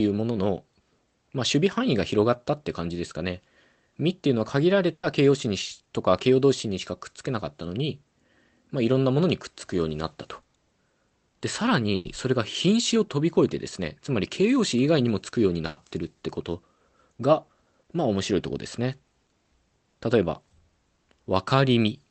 いうものの、まあ、守備範囲が広がったって感じですかね。み」っていうのは限られた形容詞にしとか形容動詞にしかくっつけなかったのに、まあ、いろんなものにくっつくようになったと。で、さらにそれが品詞を飛び越えてですね、つまり形容詞以外にもつくようになってるってことが、まあ面白いとこですね。例えば、分かりみ。